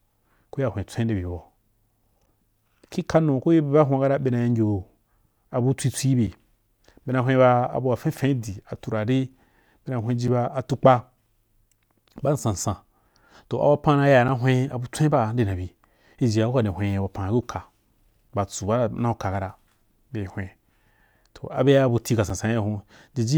kuya hwen tswen nde bi bau, ki kano ko ibe baa hun’a kata beia ngyoo abutswi tswi ibeii bena hwenbau abua renfeni idi a turare bena hwenji baa-atukpa, ban sansan, toh awapan nay a nah wen abutswn baande na bi ijijia uka nde hwen yi wapan i uku ba tsubaa nauka kata bei hwei toh abe buti ka sansan iyo hun, diji